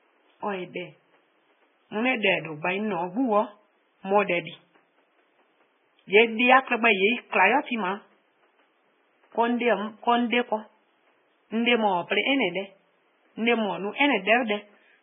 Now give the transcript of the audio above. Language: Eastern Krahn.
or se-eh 'beh-dih:. Only deh :due' gbai 'on :ne 'de 'gbu 'weh 'on 'ye deh di. :yee' deh+-a klehkpeh en :kma 'i 'de ti :dao 'di. 'do 'en 'de ken, 'on 'de mor-' plo 'anyneh' deh, 'on 'de mor-' no deh 'o deh,